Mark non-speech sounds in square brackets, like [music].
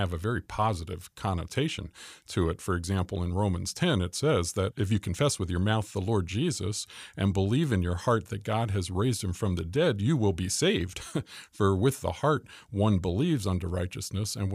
a very positive connotation to it. For example, in Romans ten it says that if you confess with your mouth the Lord Jesus and believe in your heart that God has raised him from the dead, you will be saved. [laughs] For with the heart one believes unto righteousness, and